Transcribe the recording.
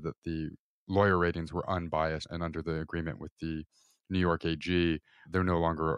that the lawyer ratings were unbiased, and under the agreement with the New York AG, they're no longer